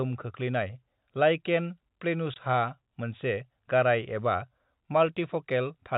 खोख्लैनाय लाइकेन प्लेनुसहा मोनसे गाराय एबा माल्टीफकेल